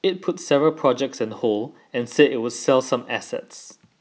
it put several projects on hold and said it would sell some assets